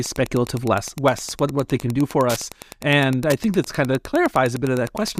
speculative less Wests what what they can do for us, and I think that's kind of clarifies a bit of that question